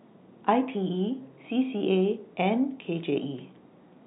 I T E C C A and K J E